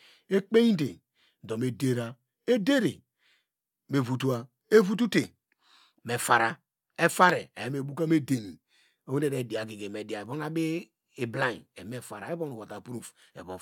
ekpeide me dera, edere me votuwa evotute me fara, efara eyame boka mu edeni ohonu edediye do medi ye evono abiblainy eve me fara, evon waterproof evu